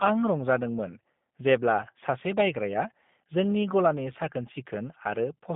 आं रंजादोंमोन जेब्ला सासे बायग्राया जोंनि गलानि साखोन-सिखोन आरो